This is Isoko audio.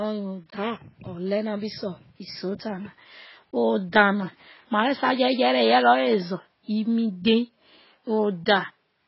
na kpobi otha na ma sai je reho weze imitne otnai